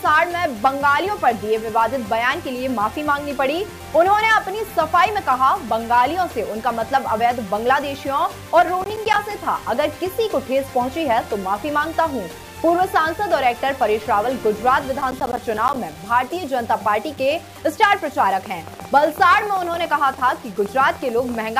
बलसाड़ में बंगालियों पर दिए विवादित बयान के लिए माफी मांगनी पड़ी उन्होंने अपनी सफाई में कहा बंगालियों से उनका मतलब अवैध बांग्लादेशियों और रोहिंग्या से था अगर किसी को ठेस पहुंची है तो माफी मांगता हूं। पूर्व सांसद और एक्टर परेश रावल गुजरात विधानसभा चुनाव में भारतीय जनता पार्टी के स्टार प्रचारक हैं। बलसाड़ में उन्होंने कहा था कि गुजरात के लोग महंगाई